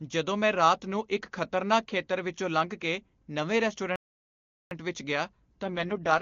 ਜਦੋਂ ਮੈਂ ਰਾਤ ਨੂੰ ਇੱਕ ਖ਼ਤਰਨਾਕ ਖੇਤਰ ਵਿੱਚੋਂ ਲੰਘ ਕੇ ਨਵੇਂ ਰੈਸਟੋਰੈਂਟ ਵਿੱਚ ਗਿਆ ਤਾਂ ਮੈਨੂੰ ਡਰ ਲੱਗਿਆ ਸੀ।